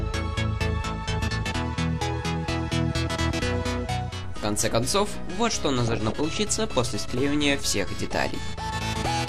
конце концов, вот что у нас должно получиться после склеивания всех деталей.